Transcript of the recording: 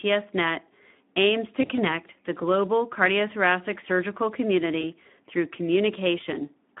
CTSNet, aims to connect the global cardiothoracic surgical community through communication,